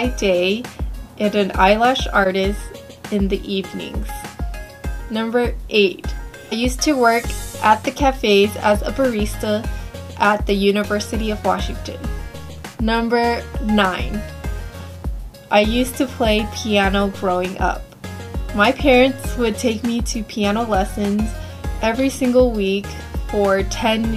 day and an eyelash artist in the evenings. Number 8. I used to work at the cafes as a barista at the University of Washington. Number 9. I used to play piano growing up. My parents would take me to piano lessons every single week for 10